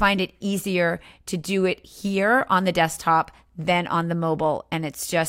find it easier to do it here on the desktop than on the mobile, and it's just